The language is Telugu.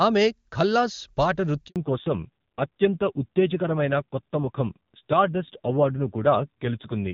ఆమె 'ఖల్లాస్' పాట నృత్యం కోసం అత్యంత ఉత్తేజకరమైన కొత్త ముఖం స్టార్డస్ట్ అవార్డును కూడా గెలుచుకుంది.